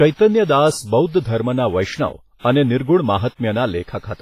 ચૈતન્ય દાસ બૌદ્ધ ધર્મના વૈષ્ણવ અને નિર્ગુણ માહાત્મ્યના લેખક હતા.